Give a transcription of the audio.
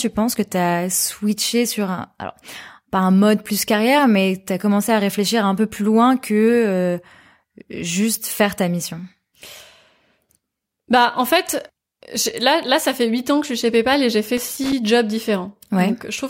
tu penses que t'as switché sur un, alors, pas un mode plus carrière, mais t'as commencé à réfléchir un peu plus loin que euh, juste faire ta mission? Bah, en fait, là, là, ça fait huit ans que je suis chez PayPal et j'ai fait six jobs différents. Donc, je trouve